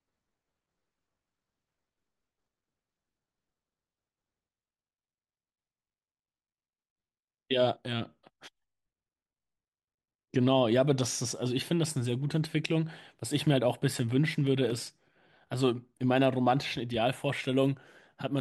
ja, ja, genau. Ja, aber das ist, also ich finde das eine sehr gute Entwicklung. Was ich mir halt auch ein bisschen wünschen würde, ist, also in meiner romantischen Idealvorstellung hat man